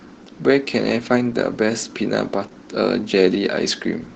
where can I find the best Peanut Butter Jelly Ice cream